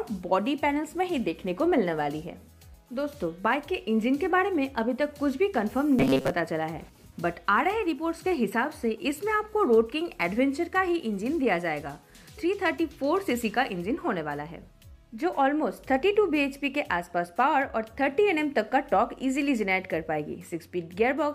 body panels में ही देखने को मिलने वाली है दोस्तों बाइक के इंजन के बारे में अभी तक कुछ भी कंफर्म नहीं पता चला है बट आ रहे रिपोर्ट्स के हिसाब से इसमें आपको रोड किंग एडवेंचर का ही इंजन दिया जाएगा 334 सीसी का इंजन होने वाला है जो ऑलमोस्ट 32 टू के आसपास पावर और 30 एन तक का टॉक इजीली जेनरेट कर पाएगी सिक्स स्पीड बॉक्स